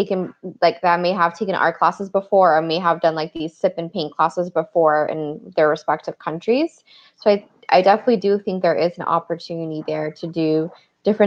taken like that may have taken art classes before or may have done like these sip and paint classes before in their respective countries so i i definitely do think there is an opportunity there to do different